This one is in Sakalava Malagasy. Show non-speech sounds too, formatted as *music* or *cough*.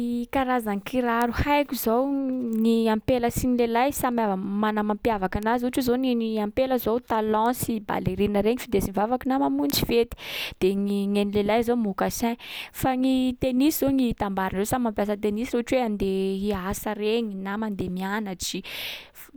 karazan-kiraro haiko zao, ny ampela sy ny lelahy samy ava- mana ny mampiavaka anazy. Ohatra zao ny an’ny ampela zao talon sy ballerine regny findesiny mivavaky na mamonjy fety. De gny- ny an’ny lelahy zao moccasin. Fa gny tennis zao gny itambara reo samy mampiasa tennis, ohatra hoe andeha hiasa regny na mandeha mianatry. *noise* Fo-